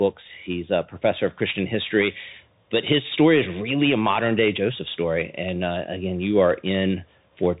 books. He's a professor of Christian history. But his story is really a modern-day Joseph story. And uh, again, you are in for a